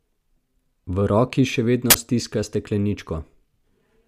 V roki še vedno stiska stekleničko.